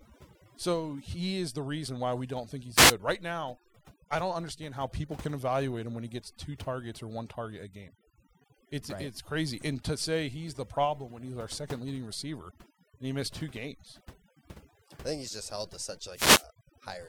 so he is the reason why we don't think he's good right now i don't understand how people can evaluate him when he gets two targets or one target a game it's right. it's crazy and to say he's the problem when he's our second leading receiver and he missed two games I think he's just held to such like a higher